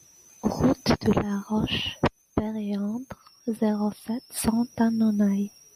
Route de la Roche Péréandre, zéro sept, cent Annonay